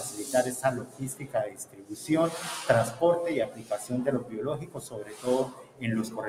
facilitar esa logística de distribución, transporte y aplicación de los biológicos, sobre todo en los